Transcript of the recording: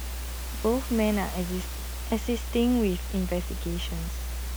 both men are assisting with investigations